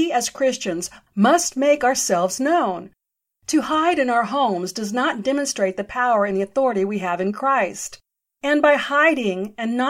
as Christians must make ourselves known. To hide in our homes does not demonstrate the power and the authority we have in Christ. And by hiding and not